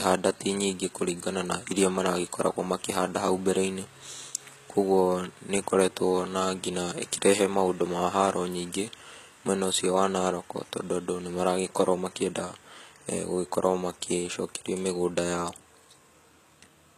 makĩhanda ti nyingĩ kũringana na irĩa maragikoragwo makĩhanda hau mbere-inĩ. Kwoguo na nginya ĩkĩrehe maũndũ ma haro nyingĩ mwena ũcio wa Narok tondũ andũ nĩ maragĩkorwo makĩenda gũgĩkorwo makĩcokerio mĩgũnda yao.